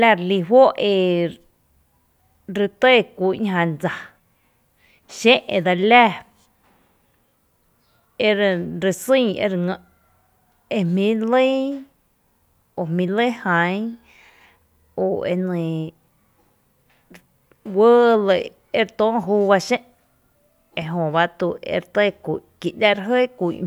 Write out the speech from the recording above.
re lí juó’ ee ri tɇɇ kú’n jan dsa xén’ e dse li láa e re sýn e jmíi’ lýn o jmíi’ lɇ ján o e nɇɇ ‘uɇɇ e re töö júú ba xé’n ejöba tu ere tɇɇ kú’n kie e rí jɇɇ kú’n